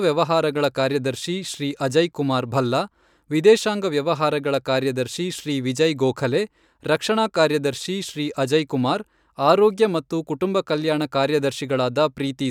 ವ್ಯವಹಾರಗಳ ಕಾರ್ಯದರ್ಶಿ ಶ್ರೀ ಅಜಯ್ ಕುಮಾರ್ ಭಲ್ಲ, ವಿದೇಶಾಂಗ ವ್ಯವಹಾರಗಳ ಕಾರ್ಯದರ್ಶಿ ಶ್ರೀ ವಿಜಯ್ ಗೋಖಲೆ, ರಕ್ಷಣಾ ಕಾರ್ಯದರ್ಶಿ ಶ್ರೀ ಅಜಯ್ ಕುಮಾರ್, ಆರೋಗ್ಯ ಮತ್ತು ಕುಟುಂಬ ಕಲ್ಯಾಣ ಕಾರ್ಯದರ್ಶಿಗಳಾದ ಪ್ರೀತಿ